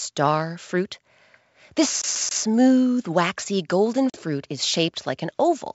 star fruit? This smooth, waxy, golden fruit is shaped like an oval,